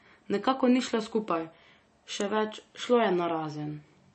Nekako ni šlo skupaj, še več, šlo je narazen...